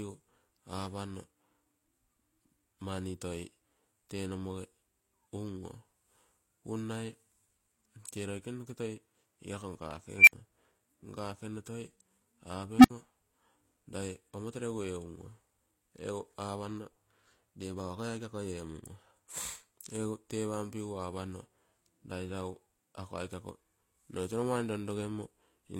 apanno mani toi tee nomoge un oo, tee loikene noke igake to nkaken oo, nkakenno toi apem rai omoto regu ee unno, egu apanno ree akoi aike akoi ee munno, egu tepanpigu apanno. rai tegu ako aike noge tono mani roonrogemmo